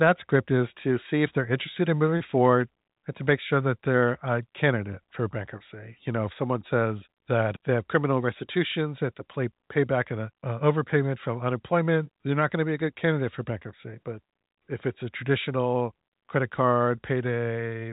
that script is to see if they're interested in moving forward and to make sure that they're a candidate for bankruptcy. You know, if someone says that they have criminal restitutions, that to play, pay back an uh, overpayment from unemployment, they're not going to be a good candidate for bankruptcy. But if it's a traditional credit card, payday,